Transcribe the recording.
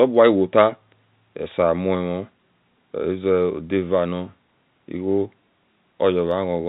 iwosa osimuhn ozeodivan iguo oyoma ghon